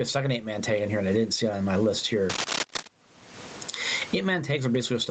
be a second eight man tag in here, and I didn't see it on my list here. Eight man tags are basically just